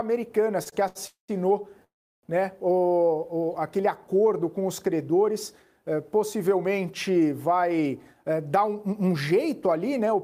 Americanas, que assinou né, o, o aquele acordo com os credores, é, possivelmente vai é, dar um, um, jeito ali, né, ou